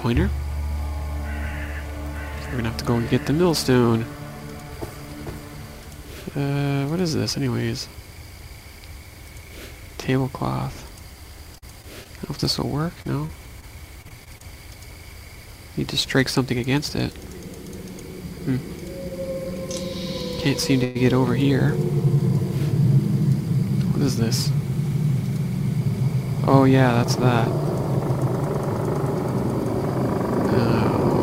pointer. We're gonna have to go and get the millstone. Uh, what is this anyways? Tablecloth. I don't know if this will work, no? Need to strike something against it. Hmm. Can't seem to get over here. What is this? Oh yeah, that's that. Uh,